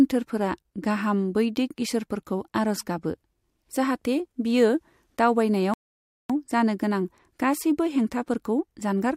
मोन्थोरफोरा गाहाम वैदिक ईसोरफोरखौ आर'ज गाबो, जाहाथे बियो दावबायनायाव जानो गोनां गासैबो हेंथाफोरखौ जानगार